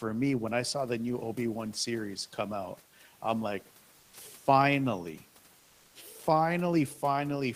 for me, when I saw the new Obi Wan series come out, I'm like, finally, finally, finally,